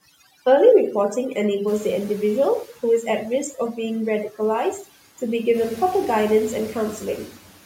early reporting enables the individual who is at risk of becoming radicalised to be given proper guidance and counselling